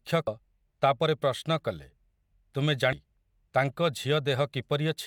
ଶିକ୍ଷକ, ତା'ପରେ ପ୍ରଶ୍ନ କଲେ, ତୁମେ ଜାଣିଛ ତାଙ୍କ ଝିଅ ଦେହ କିପରି ଅଛି ।